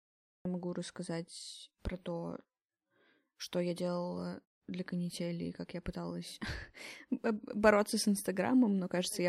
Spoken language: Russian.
могу рассказать про то, что я делала для канители, как я пыталась бороться с Инстаграмом, но, кажется, я